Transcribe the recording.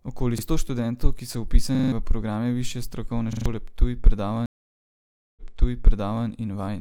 Okoli sto študentov, ki so vpisani v programe Višje strokovne šole Ptuj, predavanj in vaj